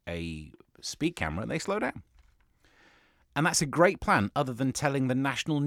a speed camera and they slow down. And that's a great plan, other than telling the national